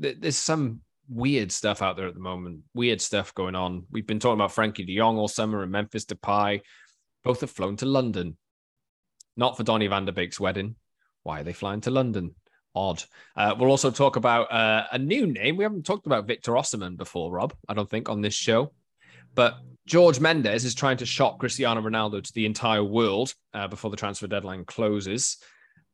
There's some weird stuff out there at the moment. Weird stuff going on. We've been talking about Frankie De Jong all summer and Memphis Depay. Both have flown to London, not for Donny Van Der Beek's wedding. Why are they flying to London? Odd. Uh, we'll also talk about uh, a new name. We haven't talked about Victor Osimhen before, Rob. I don't think on this show, but George Mendes is trying to shock Cristiano Ronaldo to the entire world uh, before the transfer deadline closes